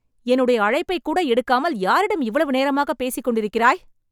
என்னுடைய அழைப்பைக்கூட எடுக்காமல், யாரிடம் இவ்வளவு நேரமாக பேசிக் கொண்டிருக்கிறாய்?